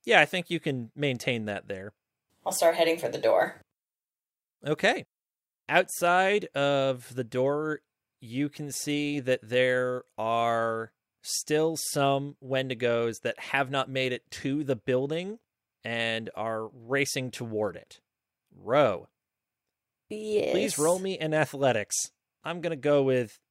Yeah, I think you can maintain that there. I'll start heading for the door. Okay. Outside of the door you can see that there are still some Wendigos that have not made it to the building and are racing toward it. Ro. Yes. Please roll me in athletics. I'm going to go with